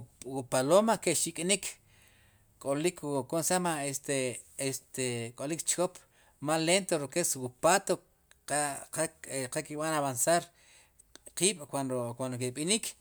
wu paloma ke' xik'nik k'olik wu komsellama este, este k'olik wu chkop wu más leent wu paat qa qal ki' b'aan avanzar qiib' cuando ki' b'inik